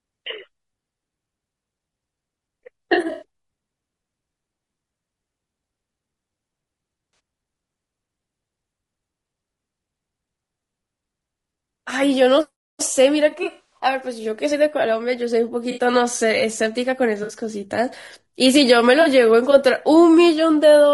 Ay, yo no sé, mira que, a ver, pues yo que soy de Colombia, yo soy un poquito, no sé, escéptica con esas cositas. Y si yo me lo llego a encontrar un millón de